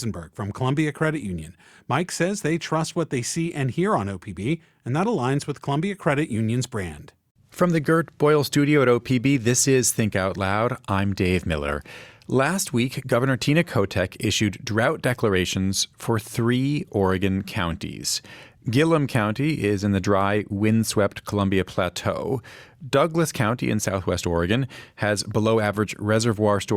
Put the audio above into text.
Rosenberg from Columbia Credit Union. Mike says they trust what they see and hear on OPB, and that aligns with Columbia Credit Union's brand. From the Gert Boyle studio at OPB, this is Think Out Loud. I'm Dave Miller. Last week, Governor Tina Kotek issued drought declarations for three Oregon counties. Gilliam County is in the dry, windswept Columbia Plateau. Douglas County in southwest Oregon has below average reservoir